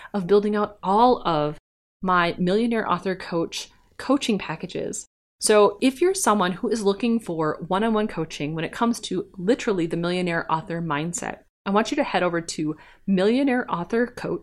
of building out all of my Millionaire Author Coach coaching packages. So, if you're someone who is looking for one on one coaching when it comes to literally the millionaire author mindset, I want you to head over to millionaireauthorcoach.com.